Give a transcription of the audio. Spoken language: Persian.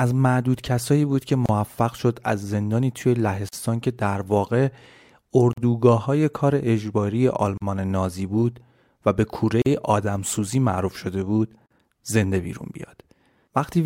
از معدود کسایی بود که موفق شد از زندانی توی لهستان که در واقع اردوگاه های کار اجباری آلمان نازی بود و به کوره آدمسوزی معروف شده بود زنده بیرون بیاد وقتی